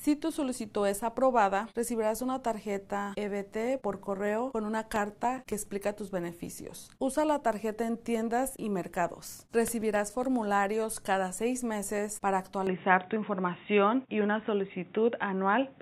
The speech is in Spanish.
Si tu solicitud es aprobada, recibirás una tarjeta EBT por correo con una carta que explica tus beneficios. Usa la tarjeta en tiendas y mercados. Recibirás formularios cada seis meses para actualizar tu información y una solicitud anual